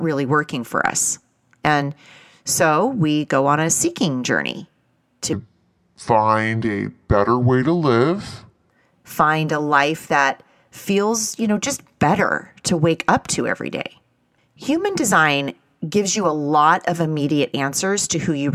really working for us. And so we go on a seeking journey to find a better way to live, find a life that feels, you know, just better to wake up to every day. Human design gives you a lot of immediate answers to who you